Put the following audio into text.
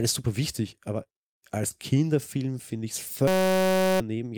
Alles super wichtig, aber als Kinderfilm finde ich es völlig daneben,